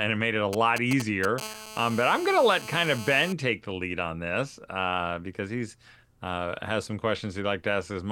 and it made it a lot easier. Um, but I'm going to let kind of Ben take the lead on this uh, because he's uh, has some questions he'd like to ask his